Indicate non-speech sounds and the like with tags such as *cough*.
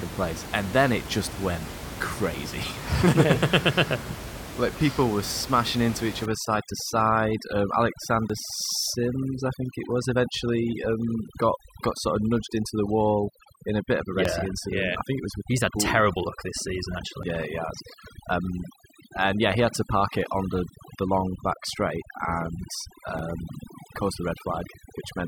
second place. And then it just went crazy. *laughs* *laughs* *laughs* like people were smashing into each other side to side. Um, Alexander Sims, I think it was, eventually um, got got sort of nudged into the wall in a bit of a racing yeah, incident. Yeah. I think it was with he's had Bull. terrible luck this season actually. Yeah, he has. Um, and yeah, he had to park it on the the long back straight and um, caused a red flag, which meant